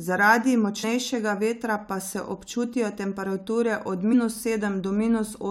Zaradi močnejšega vetra pa se občutijo temperature od minus sedem do minus